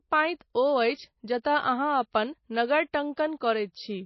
पाँति ओ अछि जतय अहाँ अपन नगर टङ्कण करैत छी।